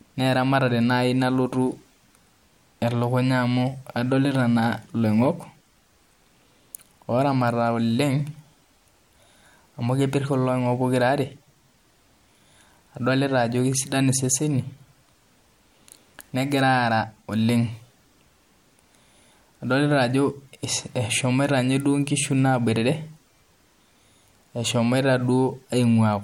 na eramatare mai nalotu elukunya amu kadolta na loingok oramata oleng amu kepir na kulo oingok pokira aare adolta ajo kesidan iseseni negira aara Oleng adolta ajo eshomoita duo nkishu naboitare aingua